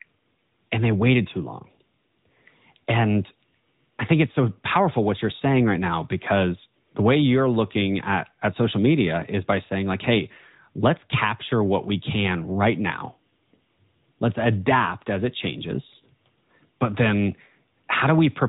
And they waited too long. And I think it's so powerful what you're saying right now because the way you're looking at, at social media is by saying, like, hey, let's capture what we can right now. Let's adapt as it changes. But then, how do we